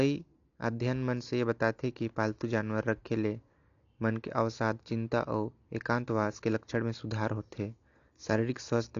कई अध्ययन मन से बताते की पालतू जानवर रखे ले। सात चिंता आऊ एकांत वास के लक्षण में सुधार होते। शारीरिक स्वस्थ